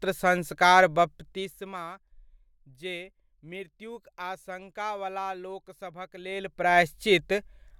संस्कार बपतिस्मा जे मृत्युक आशङ्कावला लोकसभकलेल प्रायश्चित,